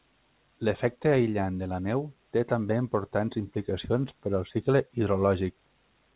L'efecte aïllant de la neu té també importants implicacions per al cicle hidrològic.